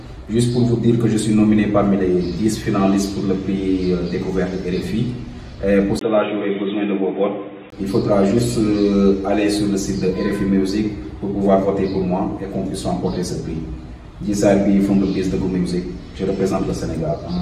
Juste pour vous dire que je suis nominé parmi les 10 finalistes pour le prix euh, Découverte découverte RFI. pour cela, j'aurai besoin de vos votes. Il faudra juste euh, aller sur le site de RFI Music pour pouvoir voter pour moi et qu'on puisse remporter ce prix. Jissar B from the Biz Music. Je représente le Sénégal, en